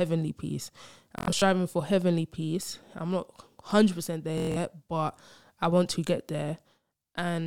heavenly peace. I'm striving for heavenly peace. I'm not 100% there yet, but I want to get there. And